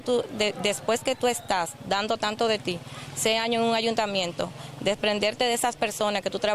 tú, después que tú estás dando tanto de ti, seis años en un ayuntamiento, desprenderte de esas personas que tú